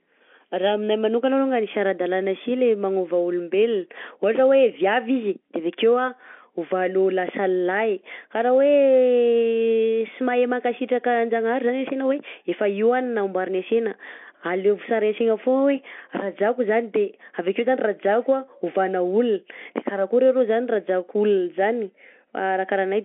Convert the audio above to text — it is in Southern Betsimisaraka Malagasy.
Ra aminahy manokagna lo oe, sy ara-dalagna si le magnova olombelona ohatra hoe viavy izy, avy akeo ovanao lasa lilahy ka ra hoe sy mahay mankasitraka an-janahary ansena oe efa io a namboariny ansena, alaivo sary an-tsaigna fôna oe, rajako zany de avy akeo zany rajako ovana olona de karakôry arô zany rajako olona zany fa raha karahanay